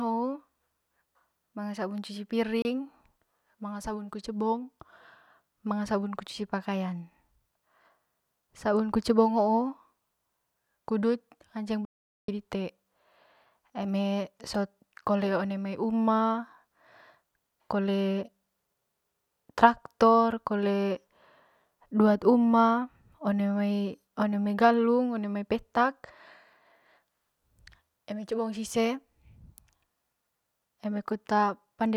hoo manga sabun kut cuci piring manga sabun kut cebong manga abun kut cuci pakayan, sabun kut cebong hoo ngaceng kudut dite eme sot kole one mai uma kole traktor kole duat uma one mai one mai galung one mai petak eme kut cebong iise eme kut pande